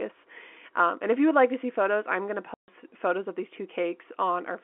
Um, and if you would like to see photos, I'm going to post photos of these two cakes on our